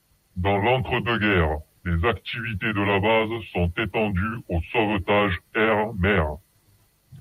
Dans l'entre-deux guerres, les activités de la base sont étendues aux sauvetages air-mer.